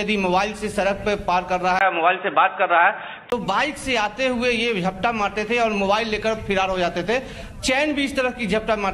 यदि मोबाइल से सड़क पर पार कर रहा है मोबाइल से बात कर रहा है तो बाइक से आते हुए ये झपटा मारते थे और मोबाइल लेकर फिरार हो जाते थे चैन भी इस तरह की झपटा मारते